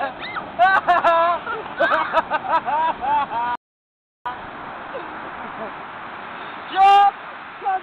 Jump! Turn